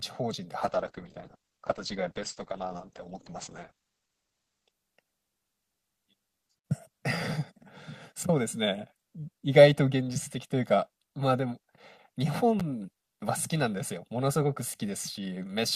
地法人で働くみたいな形がベストかななんて思ってますね。そうですね。意外と現実的というか、まあでも、日本は好きなんですよ。ものすごく好きですし、飯